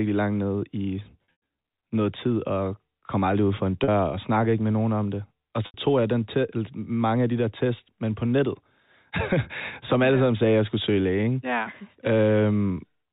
virkelig langt nede i noget tid, og kom aldrig ud for en dør, og snakkede ikke med nogen om det. Og så tog jeg den te- mange af de der test, men på nettet, som alle sammen sagde, at jeg skulle søge læge. Ikke? Ja. Yeah. Øhm,